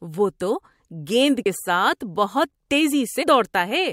وہ تو گیند کے ساتھ بہت تیزی سے دوڑتا ہے!